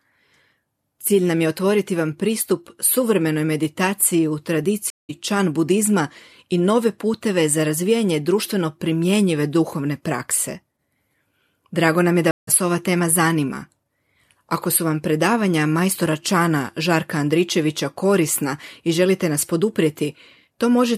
Cilj nam je otvoriti vam pristup suvremenoj meditaciji u tradiciji čan budizma i nove puteve za razvijanje društveno primjenjive duhovne prakse. Drago nam je da vas ova tema zanima. Ako su vam predavanja majstora Čana Žarka Andričevića korisna i želite nas poduprijeti, to možete